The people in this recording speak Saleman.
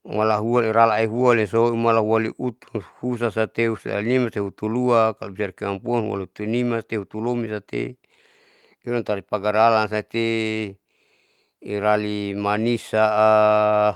malaihuan airara ihuan teso humalauralihuan husatati husanima luhutulua kalobisa huhamuan loto rima hutulomi tati sulan tarik pagar alante irali manisaa